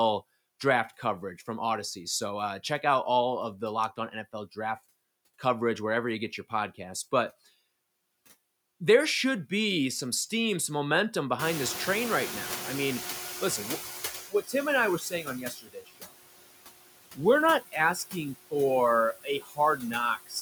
draft coverage from Odyssey. So uh, check out all of the Locked On NFL Draft coverage wherever you get your podcasts. But there should be some steam, some momentum behind this train right now. I mean, listen, what Tim and I were saying on yesterday's show, we're not asking for a hard knocks